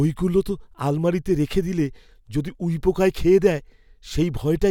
বইগুলো আলমারিতে রেখে দিলে যদি উইপোকায় খেয়ে দেয়, সেই ভয়টাই